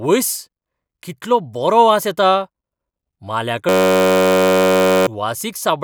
आवयस्स, कितलो बरो वास येता. म्हाल्याकडेन सुवासीक साबणान